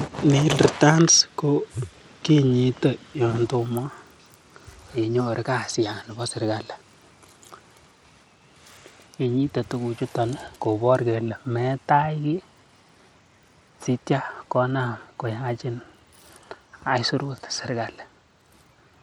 returns ko kinyite yon tomo inyoru kasiyan nebo serkalit. Inyite tuguchuto kobor kole metach kiy sitya konam koyachin aisurut serkalit.